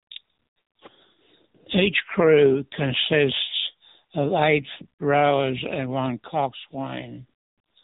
Each crew consists of eight rowers and one coxswain.